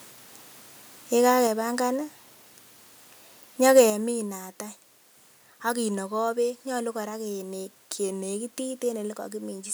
Yekakepanga nii nyokeminat any akinoki beek nyolu Koraa kenekitit en yoton elekokiminchi